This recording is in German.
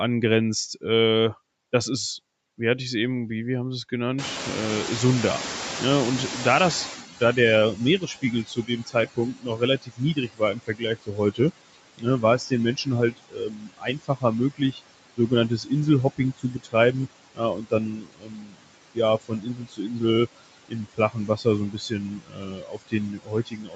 angrenzt, äh, das ist wie hatte ich es eben, wie, wie haben sie es genannt? Äh, Sunda. Ja, und da, das, da der Meeresspiegel zu dem Zeitpunkt noch relativ niedrig war im Vergleich zu heute, ne, war es den Menschen halt ähm, einfacher möglich, sogenanntes Inselhopping zu betreiben ja, und dann ähm, ja, von Insel zu Insel im flachen Wasser so ein bisschen äh, auf den heutigen australischen